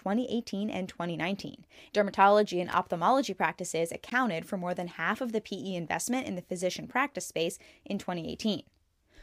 2018 and 2019. Dermatology and ophthalmology practices accounted for more than half of the PE investment in the physician practice space in 2018.